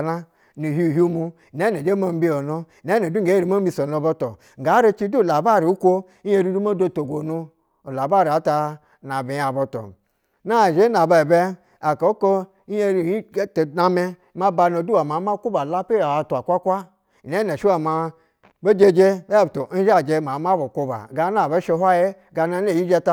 nu huilui mu nene zhe mobiyono nene du nge er mo mbisono butu nga reci du lare ko n yer olu mo luloto gonu na alabare at ana binya butu nazhe na aba be akako nyiri jete name ma bana du wena maku lapiya wa atwa hwahwa inene shɛ bi jɛjɛ behieb to nzhaja ma ma bu kuba gam ana yi shɛ gana na iyi zhe